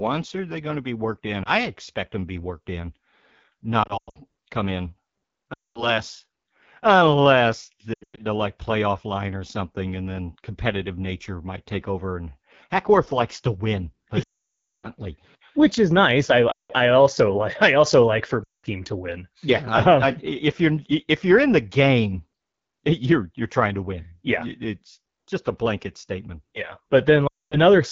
once or are they going to be worked in? I expect them to be worked in. Not all come in. Unless unless they're getting to like playoff line or something and then competitive nature might take over and Hackworth likes to win, let's bluntly. Which is nice. I, I, I also like I also like for team to win. Yeah, I, um, I, if you're if you're in the game, you're you're trying to win. Yeah, it's just a blanket statement. Yeah. But then another